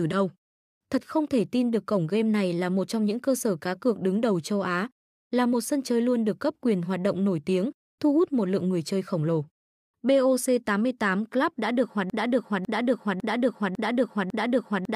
từ đâu. Thật không thể tin được cổng game này là một trong những cơ sở cá cược đứng đầu châu Á, là một sân chơi luôn được cấp quyền hoạt động nổi tiếng, thu hút một lượng người chơi khổng lồ. BOC88 Club đã được hoạt